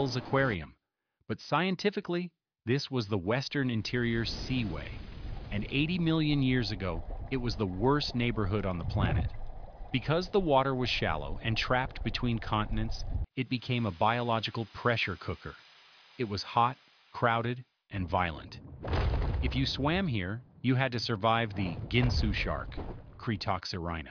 Aquarium. But scientifically, this was the western interior seaway. And 80 million years ago, it was the worst neighborhood on the planet. Because the water was shallow and trapped between continents, it became a biological pressure cooker. It was hot, crowded, and violent. If you swam here, you had to survive the Ginsu shark, Cretoxyrhina,